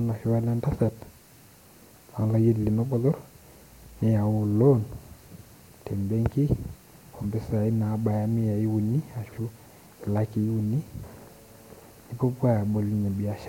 ashu wenentasat, olayieni lino botor, niyau lon tebenki ompisai nabaya miai uni ashu ilakii uni, nipuopuo abolie biasharani